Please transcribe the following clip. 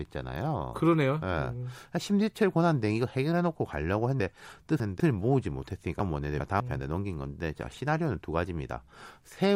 됐잖아요. 그러네요. 예. 음. 심지철 권한대행이 해결해놓고 가려고 했는데 뜻을 모으지 못했으니까 다음 원내대표한테 음. 넘긴 건데 자 시나리오는 두 가지입니다. 새